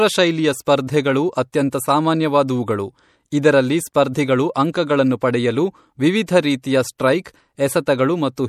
ಶೈಲಿಯ ಸ್ಪರ್ಧೆಗಳು ಅತ್ಯಂತ ಸಾಮಾನ್ಯವಾದವುಗಳು, ಇದರಲ್ಲಿ ಸ್ಪರ್ಧಿಗಳು ಅಂಕಗಳನ್ನು ಪಡೆಯಲು ವಿವಿಧ ರೀತಿಯ ಸ್ಟ್ರೈಕ್, ಎಸೆತಗಳು ಮತ್ತು